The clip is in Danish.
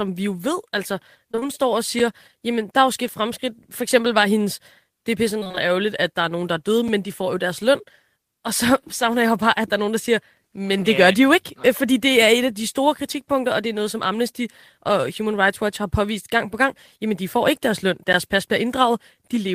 som vi jo ved. Altså, når hun står og siger, jamen, der er jo sket fremskridt. For eksempel var hendes, det er pisse noget ærgerligt, at der er nogen, der er døde, men de får jo deres løn. Og så savner jeg bare, at der er nogen, der siger, men det gør de jo ikke, øh, fordi det er et af de store kritikpunkter, og det er noget, som Amnesty og Human Rights Watch har påvist gang på gang. Jamen, de får ikke deres løn, deres pas bliver inddraget, de lever